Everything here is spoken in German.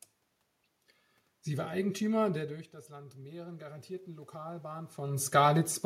Sie war Eigentümer der durch das Land Mähren garantierten Lokalbahn von Skalitz-Boskowitz